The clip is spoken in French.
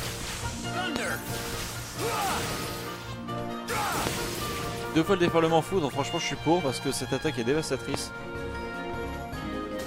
Deux fois le déferlement fou, donc franchement je suis pour parce que cette attaque est dévastatrice.